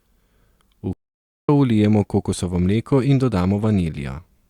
V vlijemo kokosovo mleko in dodamo vaniljo.